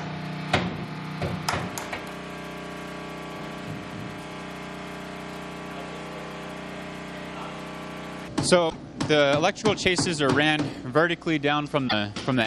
So the electrical chases are ran vertically down from the, from the